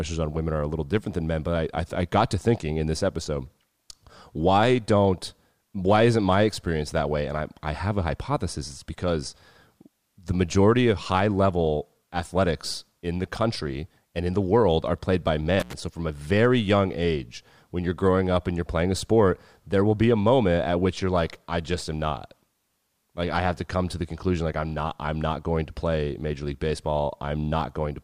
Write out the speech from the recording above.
pressures on women are a little different than men. But I I, I got to thinking in this episode, why don't why isn't my experience that way? And I, I have a hypothesis. It's because the majority of high level athletics in the country and in the world are played by men. so from a very young age, when you're growing up and you're playing a sport, there will be a moment at which you're like, I just am not. Like I have to come to the conclusion like I'm not I'm not going to play Major League Baseball. I'm not going to